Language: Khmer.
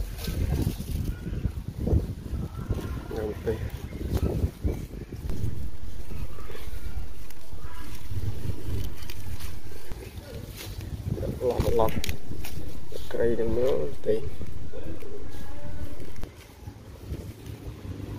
ត្រីឡោះឡោះក្រៃនឹងមើលត្រី